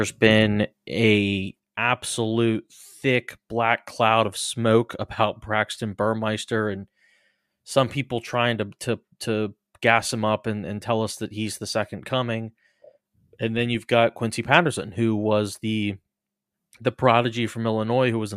been a absolute thick black cloud of smoke about Braxton Burmeister and some people trying to to to gas him up and, and tell us that he's the second coming. And then you've got Quincy Patterson, who was the the prodigy from Illinois, who was an